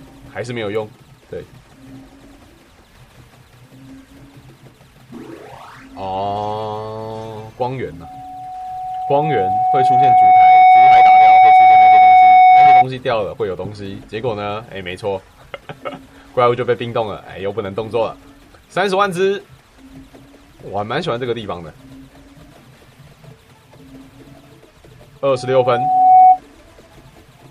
还是没有用。对。哦，光源呢？光源会出现烛台，烛台打掉会出现那些东西，那些东西掉了会有东西。结果呢？哎，没错，怪物就被冰冻了，哎，又不能动作了。三十万只，我蛮喜欢这个地方的。二十六分。